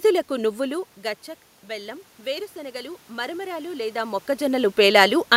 అతిథులకు నువ్వులు, గచ్చక్, బెల్లం, వేరుశెనగలు, మరమరాలు లేదా మొక్కజొన్నలు పేలాలు